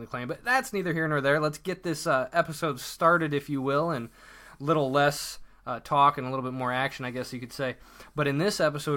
the claim, but that's neither here nor there. Let's get this uh, episode started, if you will, and little less uh, talk and a little bit more action, I guess you could say. But in this episode,